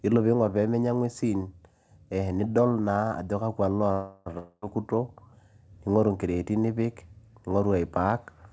ore peingor pemenya ngwesi ee nidol naa ajo kakwa oota kekuto ,ningoru nkreti nipik ningoru ai pack